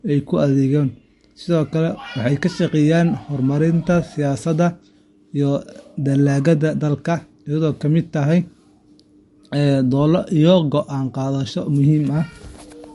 ay u adeegaan. Sidoo kale, waxay ka shaqeeyaan horumarinta siyaasadda iyo dhaqaalaha dalka, iyagoo ka qayb qaata doodo iyo go’aan qaadasho muhiim ah.